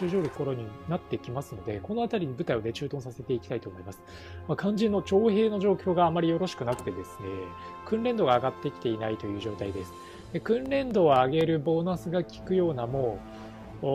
上陸ろになってきますので、この辺りに部隊をね、駐屯させていきたいと思います。まあ、肝心の徴兵の状況があまりよろしくなくてですね、訓練度が上がってきていないという状態です。訓練度を上げるボーナスが効くようなもう